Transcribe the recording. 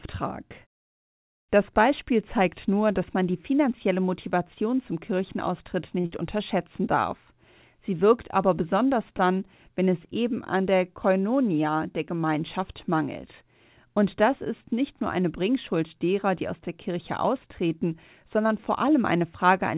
Auftrag. Das Beispiel zeigt nur, dass man die finanzielle Motivation zum Kirchenaustritt nicht unterschätzen darf. Sie wirkt aber besonders dann, wenn es eben an der Koinonia der Gemeinschaft mangelt. Und das ist nicht nur eine Bringschuld derer, die aus der Kirche austreten, sondern vor allem eine Frage an